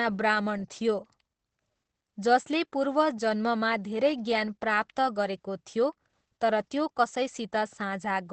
ब्राह्मण थियो, जसले पूर्वजन्ममा धेरै ज्ञान प्राप्त गरेको थियो, तर त्यो कसैसित साझा